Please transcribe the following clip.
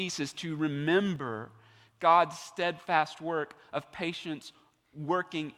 is to remember God's steadfast work of patience working